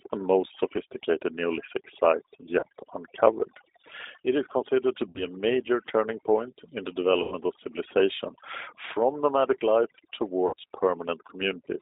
and most sophisticated Neolithic site yet uncovered. It is considered to a major turning point in the development of civilization from nomadic life towards permanent communities